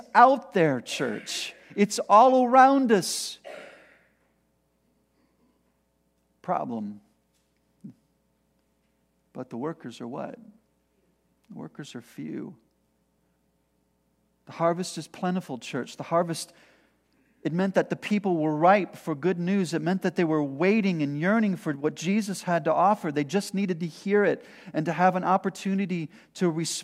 out there, church. It's all around us. Problem but the workers are what? The workers are few. The harvest is plentiful, church. The harvest, it meant that the people were ripe for good news. It meant that they were waiting and yearning for what Jesus had to offer. They just needed to hear it and to have an opportunity to